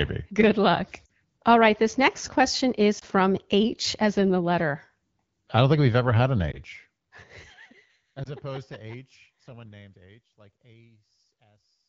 Maybe. Good luck. All right. This next question is from H, as in the letter. I don't think we've ever had an H. as opposed to H, someone named H, like A S C